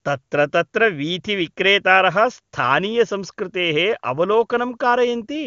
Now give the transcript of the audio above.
तत्र तत्र वीथिविक्रेतारः स्थानीयसंस्कृतेः अवलोकनं कारयन्ति।